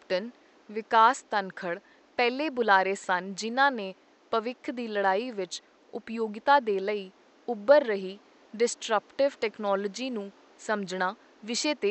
captain Vikas Dhankhar ਪਹਿਲੇ ਬੁਲਾਰੇ ਸਨ ਜਿਨ੍ਹਾਂ ਨੇ ਭਵਿੱਖ ਦੀ ਲੜਾਈ ਵਿੱਚ ਉਪਯੋਗਿਤਾ ਦੇ ਲਈ ਉਭਰ ਰਹੀ ਡਿਸਟਰਪਟਿਵ ਟੈਕਨੋਲੋਜੀ ਨੂੰ ਸਮਝਣਾ ਵਿਸ਼ੇ ਤੇ